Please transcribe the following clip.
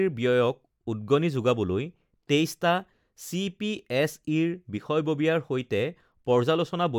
ব্যয়ক উদগণি যোগাবলৈ ২৩টা চিপিএছইৰ বিষয়ববীয়াৰ সৈতে পৰ্যালোচনা